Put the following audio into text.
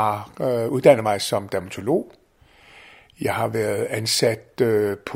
har uddannet mig som dermatolog. Jeg har været ansat